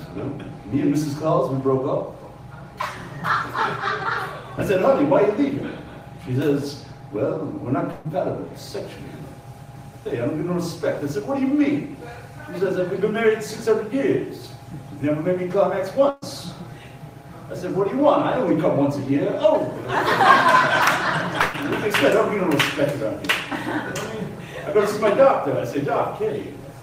You know? Me and Mrs. Claus, we broke up. I said, honey, why are you leaving? She says, well, we're not compatible sexually. Hey, I don't get no respect. I said, what do you mean? He says, we've been married 600 years. we've never made me climax once. I said, what do you want? I only come once a year. Oh! what do I'm going to respect it on I go to see my doctor. I say, Doc, hey, is